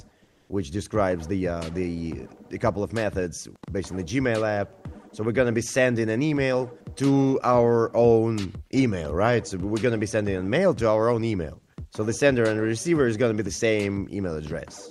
which describes the uh, the, a couple of methods based on the Gmail app, so we're going to be sending an email to our own email, right? So we're going to be sending a mail to our own email. So the sender and the receiver is going to be the same email address